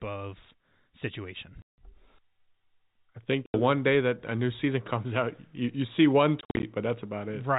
of situation. I think one day that a new season comes out, you, you see one tweet, but that's about it. Right.